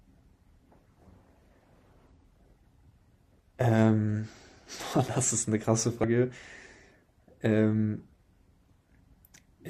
Ähm, boah, das ist eine krasse Frage. Ähm,